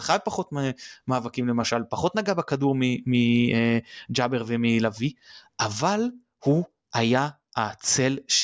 זכה פחות מאבקים למשל פחות נגע בכדור מג'אבר ומלוי אבל הוא היה הצל